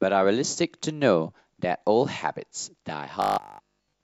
but are realistic to know that old habits die hard